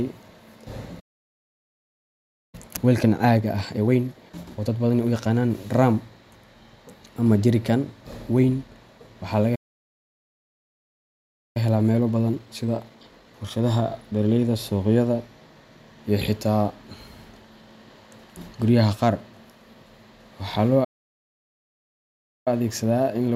Weelkan caagga ah ee weyn, oo dad badani u yaqaanaan drum ama jerrycan weyn, waxaa laga helaa meelo badan sida warshadaha, beeralayda, suuqyada iyo xitaa guryaha qaar. Waxaa loo adeegsadaa in